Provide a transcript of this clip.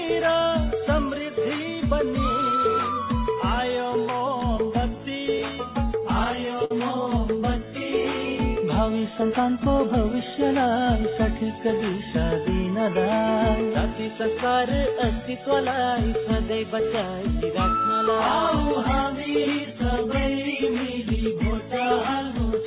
र समृद्धि बनी आयो मोमबत्ती आयो मोम भावी सन्तानको भविष्यलाई सठिक दिशा दिनलाई जाति संस्कार अस्तित्वलाई सधैँ बचाइ राख्नलाई हामी सबै मिली भोट हाल्नु